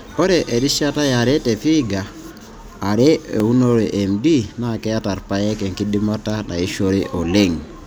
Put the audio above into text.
Ore erishata yare te Vihiga ore eunore e MD naa keeta irpaek enkidimata naishore alang M tenebo o MD.